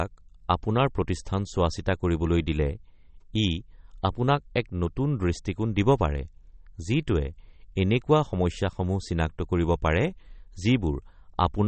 আপোনাৰ প্ৰতিস্থান চোৱাচিতা কৰিবলৈ দিলে ই আপোনাক এক নতুন দৃষ্টিকোণ দিব পাৰে যিটোৱে এনেকুৱা সমস্যাসমূহ চিনাক্ত কৰিব পাৰে যিবোৰ আপোনাৰ